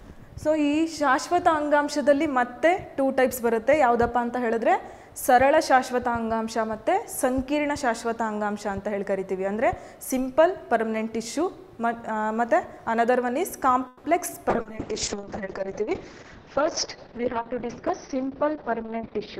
so ಈ ಶಾಶ್ವತ ಅಂಗಾಂಶದಲ್ಲಿ ಮತ್ತೆ ಟೂ ಟೈಪ್ಸ್ ಬರುತ್ತೆ ಯಾವುದಪ್ಪ ಅಂತ ಹೇಳಿದ್ರೆ ಸರಳ ಶಾಶ್ವತ ಅಂಗಾಂಶ ಮತ್ತು ಸಂಕೀರ್ಣ ಶಾಶ್ವತ ಅಂಗಾಂಶ ಅಂತ ಹೇಳಿ ಕರಿತೀವಿ ಅಂದರೆ ಸಿಂಪಲ್ ಪರ್ಮನೆಂಟ್ ಇಶ್ಯೂ ಮತ್ತು another one is complex permanent tissue ಅಂತ ಹೇಳಿ ಕರಿತೀವಿ first we have to discuss simple permanent issue